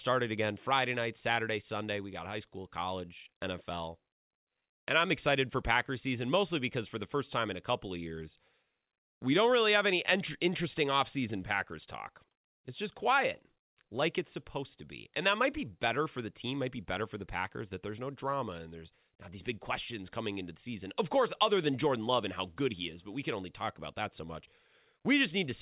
started again Friday night, Saturday, Sunday. We got high school, college, NFL. And I'm excited for Packers season, mostly because for the first time in a couple of years, we don't really have any ent- interesting offseason Packers talk. It's just quiet like it's supposed to be. And that might be better for the team, might be better for the Packers that there's no drama and there's not these big questions coming into the season. Of course, other than Jordan Love and how good he is, but we can only talk about that so much. We just need to